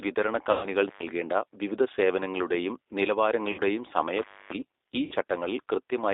വിതരണകമ്പനികൾ നൽകേണ്ട വിവിധ സേവനങ്ങളുടെയും നിലവാരങ്ങളുടെയും സമയപരിധി ഈ ചട്ടങ്ങളിൽ കൃത്യമായി